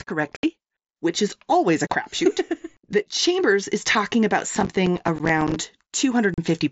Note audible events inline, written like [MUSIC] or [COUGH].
correctly, which is always a crapshoot, [LAUGHS] that Chambers is talking about something around 250